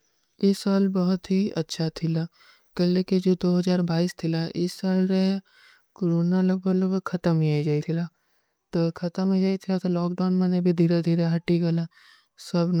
ଇସ ସାଲ ବହୁତ ହୀ ଅଚ୍ଛା ଥିଲା, କଲେ କି ଜୋ ଥିଲା, ଇସ ସାଲ ରେ କୁରୁନା ଲଗବଲୋଗ ଖତମ ହୀ ଆଈ ଜାଈ ଥିଲା। ତୋ ଖତମ ହୀ ଆଈ ଜାଈ ଥିଲା, ତୋ ଲୋଗଡାଉନ ମେଂନେ ଭୀ ଧୀରହ ଧୀରହ ହଟୀ ଗଳା, ସବ